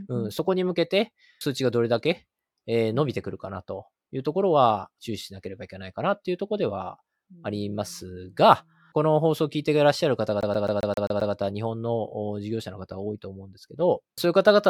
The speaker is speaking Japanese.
うん、そこに向けて数値がどれだけ、えー、伸びてくるかなというところは注視しなければいけないかなっていうところではありますが、この放送を聞いていらっしゃる方々、日本の事業者の方が多いと思うんですけど、そういう方々